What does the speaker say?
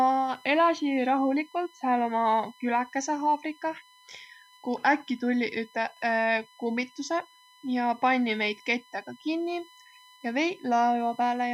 eläsi rahuligult sääl uma küläkeseq Afrikah, ku äki tulliq üteh kummitusõq. Ja panniq meid kettega kinniq ja veiq laiva pääle,